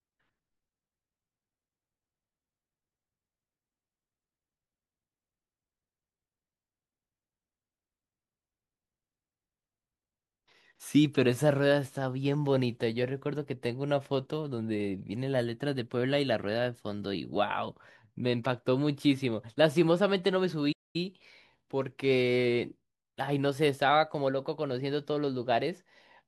Sí, pero esa rueda está bien bonita. Yo recuerdo que tengo una foto donde vienen las letras de Puebla y la rueda de fondo y wow, me impactó muchísimo. Lastimosamente no me subí porque, ay, no sé, estaba como loco conociendo todos los lugares,